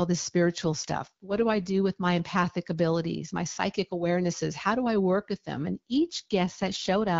this spiritual stuff? What do I do with my empathic abilities, my psychic awarenesses? How do I work with them? And each guest that showed